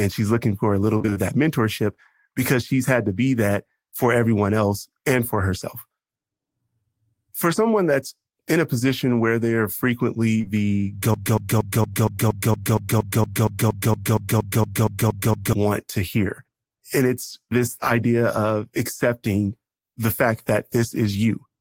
And she's looking for a little bit of that mentorship because she's had to be that for everyone else and for herself. For someone that's in a position where they are frequently the go want to hear. And it's this idea of accepting the fact that this is you.